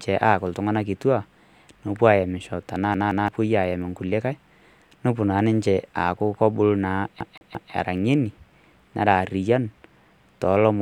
aaku iltung'anak kituak, nopuo aemisho tanaa nopoi aem inkulikae, nopuo naa ninche aaku kobulu naa era ng'eni, nera arriyian, tolomon